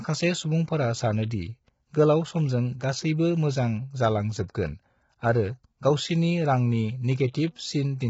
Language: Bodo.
माखासे सुबुंफोरा सानोदि गोलाव समजों गासैबो मोजां जालां जोबगोन आरो गावसिनि रांनि निगेथिव सिन